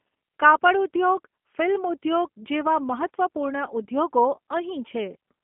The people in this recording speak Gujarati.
કાપડઉદ્યોગ, ફિલ્મઉદ્યોગ જેવા મહત્ત્વપૂર્ણ ઉદ્યોગો અહીં છે.